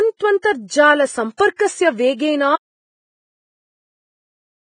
वितन्त्वन्तर्जालसम्पर्कस्य वेगेन